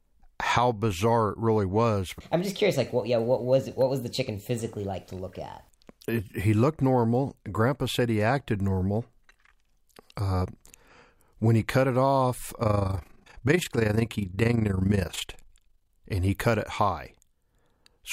how bizarre it really was. I'm just curious, like, what? Yeah, what was it, what was the chicken physically like to look at? It, he looked normal. Grandpa said he acted normal. Uh, when he cut it off, uh, basically, I think he dang near missed, and he cut it high. So